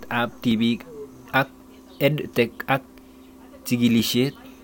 ab tipik ak EdTech ak chig'ilishet